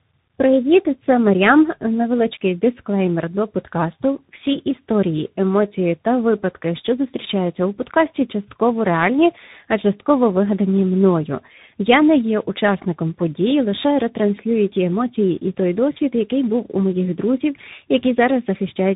Привіт, це Мар'ям. Невеличкий дисклеймер до подкасту. Всі історії, емоції та випадки, що зустрічаються у подкасті, частково реальні, а частково вигадані мною. Я не є учасником події, лише ретранслюю ті емоції і той досвід, який був у моїх друзів, які зараз захищають